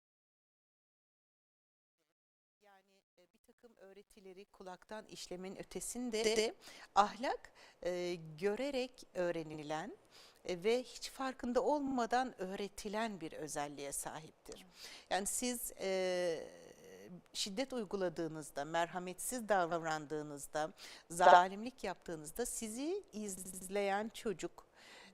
E, duymanın ötesinde yani e, bir takım öğretileri kulaktan işlemin ötesinde ahlak e, görerek öğrenilen, e, ve hiç farkında olmadan öğretilen bir özelliğe sahiptir. Yani siz e, şiddet uyguladığınızda, merhametsiz davrandığınızda, zalimlik yaptığınızda sizi izleyen çocuk